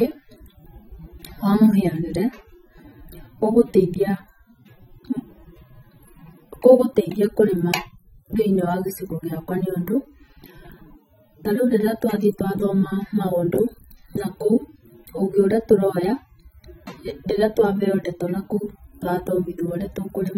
wa mũhianĩre ũgũteithia, ũgũteithia thĩiniĩ wagĩcigo gĩakwa nĩũndũ, tarĩu rĩrĩa twathiĩ twathoma maũndũ nakũu, ũgĩ ũrĩa twaheo rĩrĩa twaheo ndeto nakũu twathomithio ũrĩa tũkũrĩma.